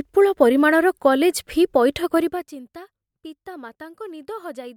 ବିପୁଳ ପରିମାଣର college fee' ପଇଠ କରିବା ଚିନ୍ତା ପିତାମାତାଙ୍କ ନିଦ ହଜାଇ